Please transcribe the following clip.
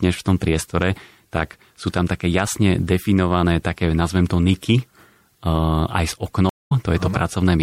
v tom priestore, tak sú tam také jasne definované, také nazvem to niky, eh, aj s oknom, to je to ano. pracovné